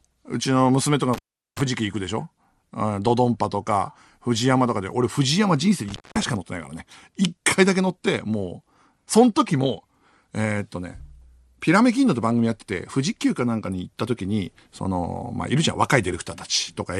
うちの娘とか富士急行くでしょうん、ドドンパとか、富士山とかで、俺富士山人生でしか乗ってないからね。1回だけ乗って、もう、その時も、えー、っとね、ピラメキンドって番組やってて、富士急かなんかに行った時に、その、まあ、いるじゃん、若いディレクターたちとか